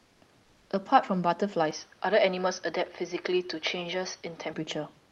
apart from butterflies other animals adapt physically to changes in temperature